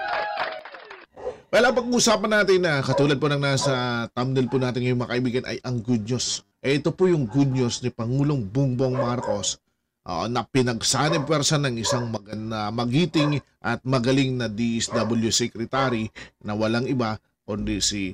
Well, ang pag-uusapan natin na uh, katulad po ng nasa thumbnail po natin ngayon mga kaibigan ay ang good news. Eh, ito po yung good news ni Pangulong Bongbong Marcos uh, na pinagsanib pwersa ng isang maganda, magiting at magaling na DSW Secretary na walang iba kundi si